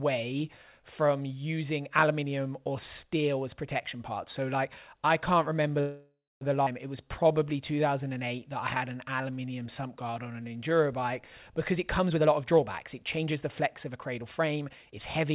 away from using aluminium or steel as protection parts. So, like, I can't remember the last time it was probably 2008 that I had an aluminium sump guard on an enduro bike because it comes with a lot of drawbacks. It changes the flex of a cradle frame, it's heavy.